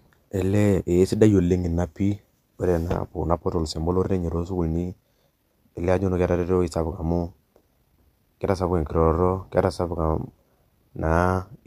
El esidai ina oleng amu ena portal to sukulini elio ajo etareto ewoi sapuk amu etasapuka naa